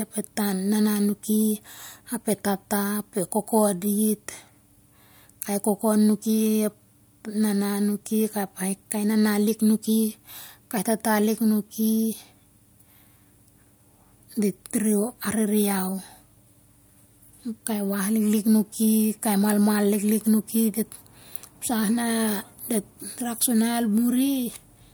ap e nana anuki, ape tata, ape koko, koko dit, kai koko anuki, ep nana anukij, kai nana anuki, kai nana lik nuki, kai tatalik nuki. Dit rere arere iau. Kai wah liklik, kai malmal liklik anuki. Ep sah na dit rak sur al muri.